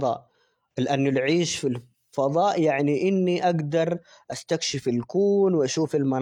لأن العيش في الفضاء يعني إني أجدر استكشف الكون وأشوف